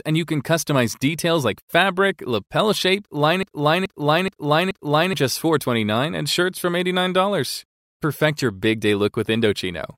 and you can customize details like fabric, lapel shape, linings, just $4.29 and shirts from $89. perfect your big day look with Indochino.